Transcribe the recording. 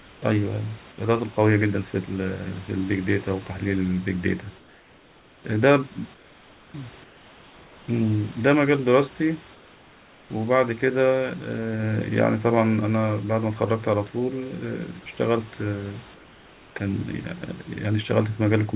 أيوه الإدارات القوية جدا في ال في البيج داتا وتحليل البيج داتا ده مم. ده مجال دراستي وبعد كده آه، يعني طبعا أنا بعد ما اتخرجت على طول آه، اشتغلت آه، كان يعني اشتغلت في مجال